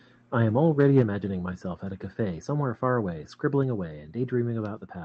I am already imagining myself at a cafe somewhere far away, scribbling away and daydreaming about the